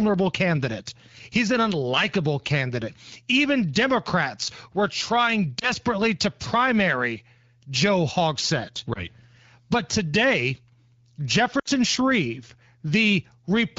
candidate. He's an unlikable candidate. Even Democrats were trying desperately to primary Joe Hogsett. Right. But today, Jefferson Shreve, the